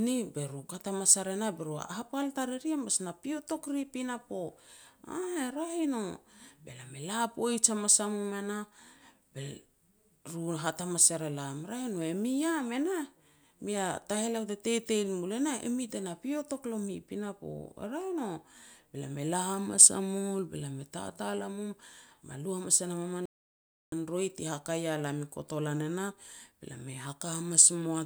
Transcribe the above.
tsinih, be ru kat hamas ar e nah be ru, "Hapal tariri mas na pio tok ri pinapo", "Aah, e raeh e no." Be lam e la poij hamas a mum e na be ru nat hamas er elam, "Raeh i no e mi iam enah, mi a taheleo te teteil i mul, e mi tana pio tok lomi pinapo." "Raeh i no." Be lam e la hamas a mul be lam e tatal a mum, me lu hamas e nam a man man roi ti haka ia lam i kotolan e nah, be lam haka hamas moa